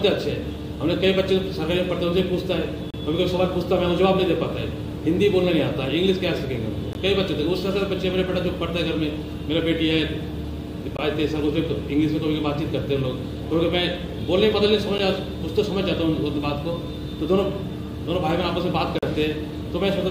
अच्छे है हमने कई बच्चे सरकारी पढ़ते उनसे पूछता है कभी कोई सवाल पूछता है मैं जवाब नहीं दे पाता है हिंदी बोलना नहीं आता इंग्लिश क्या सीखेंगे कई बच्चे थे उस तरह से बच्चे मेरे बेटा जो पढ़ता है घर में मेरा बेटी है पाँच तेईस साल उसे इंग्लिश तो में तो कभी बातचीत करते हैं लोग तो क्योंकि मैं बोलने बदलने समझ उस तो समझ जाता हूँ उस बात को तो दोनों दोनों भाई बहन आपस में बात करते हैं तो मैं सोचता